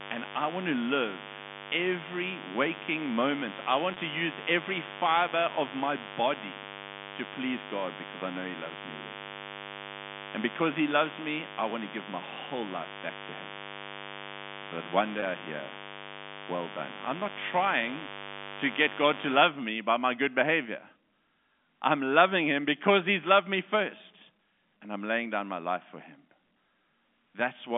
And I want to live every waking moment. I want to use every fiber of my body to please God because I know He loves me already. And because He loves me, I want to give my whole life back to Him so that one day I hear, Well done. I'm not trying to get God to love me by my good behavior. I'm loving Him because He's loved me first, and I'm laying down my life for Him. That's